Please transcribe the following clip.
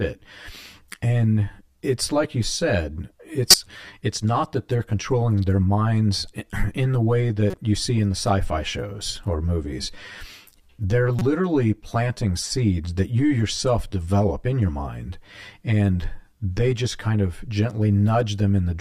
it. And it's like you said, it's it's not that they're controlling their minds in the way that you see in the sci-fi shows or movies. They're literally planting seeds that you yourself develop in your mind and they just kind of gently nudge them in the